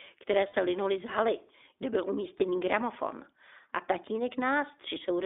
které se linuly z haly, kde byl umístěný gramofon. A tatínek nás, tři